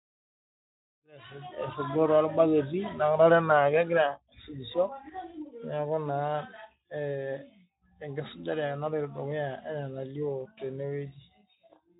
adol naa ele tung'ani ogira airrugo torbaketi naa kadolta enaa kegira aisujishi neeku naa ee enkisujare naloito dukuya enaa enalioo tenwueji.